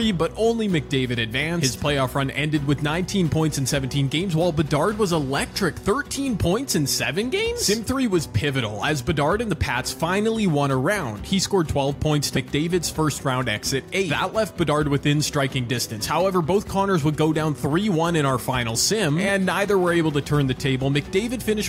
but only McDavid advanced. His playoff run ended with 19 points in 17 games while Bedard was electric 13 points in 7 games? Sim 3 was pivotal, as Bedard and the Pats finally won a round. He scored 12 points to McDavid's first round exit 8. That left Bedard within striking distance. However, both Connors would go down 3-1 in our final sim, and neither were able to turn the table. McDavid finished